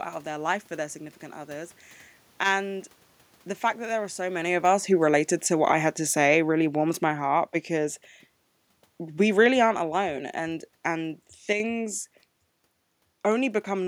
out of their life for their significant others. And the fact that there are so many of us who related to what I had to say really warms my heart because we really aren't alone and and things only become